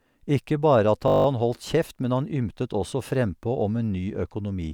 Ikke bare at han holdt kjeft, men han ymtet også frempå om en ny økonomi.